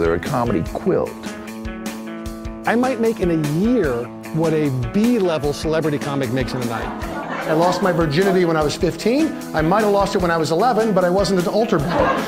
a comedy quilt. I might make in a year what a B-level celebrity comic makes in a night. I lost my virginity when I was 15. I might have lost it when I was 11, but I wasn't an altar boy.